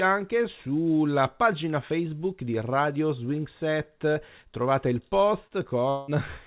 anche sulla pagina Facebook di Radio Swing Set, trovate il post con